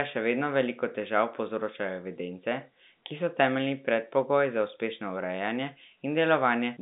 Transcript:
še vedno veliko težav povzročajo evidence, ki so temeljni predpogoj za uspešno urejanje in delovanje